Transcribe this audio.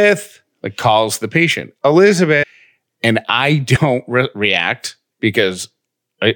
like calls the patient, Elizabeth, and I don't re- react because I